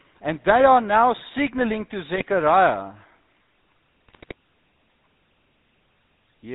And they are now signaling to Zechariah.